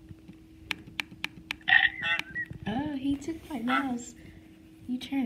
You took my mouse. You trying